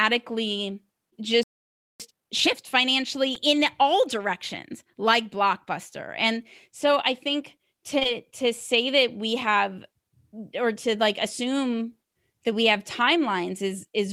dramatically just shift financially in all directions, like Blockbuster. And so I think to, to say that we have, or to like assume that we have timelines is, is